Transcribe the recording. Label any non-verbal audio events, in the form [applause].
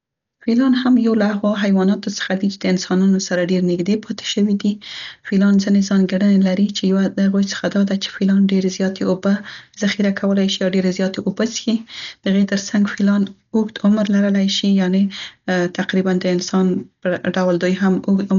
فیلان هم یو له هغو حیواناتو څخه دي چې د انسانانو سره ډير نیږدې پاتې شوي دي. تقریباًد انسان په ډول [hesitation] فیلان ځينې ځانګیړنې لري چې یوه د هغوی څخه دا ده چې فیلان ډیرې زیاتې اوبه ذخیره کولای شي او ډيرې زیاتې اوبه څښي، د هغې تر څنګ فیلان اوږد عمر لرلی شي، یعنې